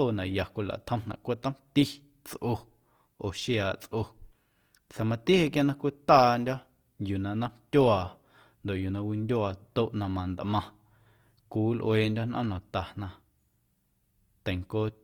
joonaꞌ ya cwilatjomnaꞌ cweꞌ tomti tsꞌo oo xiaaꞌ tsꞌo, sa̱a̱ mati jeꞌ quia na cwitaandyo̱ yuu na nnomtyuaa ndoꞌ yuu na windyuaa toꞌ na mantꞌmaⁿ cwiwilꞌueeꞌndyo̱ nꞌoom nomta na teincooti